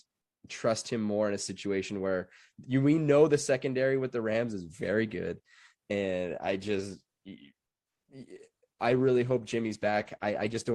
trust him more in a situation where you we know the secondary with the Rams is very good. And I just I really hope Jimmy's back. I, I just don't